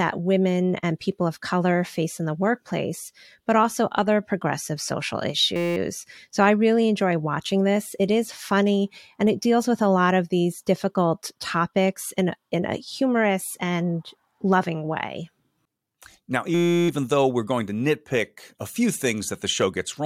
that women and people of color face in the workplace, but also other progressive social issues. So I really enjoy watching this. It is funny and it deals with a lot of these difficult topics in a, in a humorous and loving way. Now, even though we're going to nitpick a few things that the show gets